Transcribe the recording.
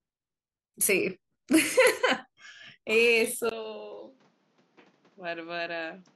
Sí, eso, Bárbara.